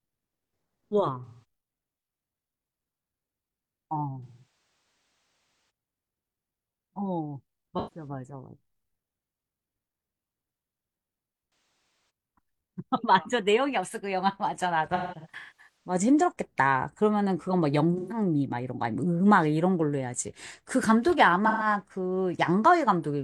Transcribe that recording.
와, 어, 어. 맞아, 맞아. 맞아, 내용이 없어, 그 영화. 맞아, 나도 알아. 맞아, 힘들었겠다. 그러면은 그건 뭐 영상미, 막 이런 거 아니면 음악 이런 걸로 해야지. 그 감독이 아마 그 양가위